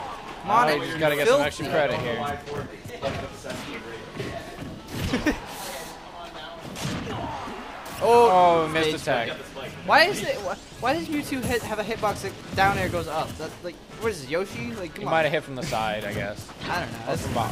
oh, you just got to get some extra credit here. Oh, oh missed attack. Why is it? Wh why does Mewtwo hit, have a hitbox that down air goes up? That, like, what is this, Yoshi? Like, come he on. might have hit from the side, I guess. I don't know. Or, from,